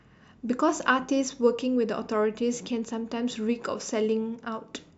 because artists working with the authorities can sometimes reek of selling out